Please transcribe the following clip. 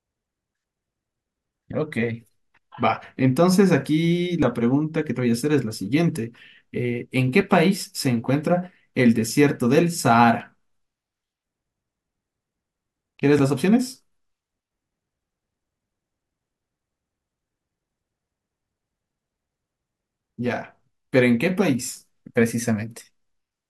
Ok. Va. Entonces aquí la pregunta que te voy a hacer es la siguiente. Eh, ¿en qué país se encuentra el desierto del Sahara? ¿Quieres las opciones? Ya. ¿Pero en qué país? Precisamente.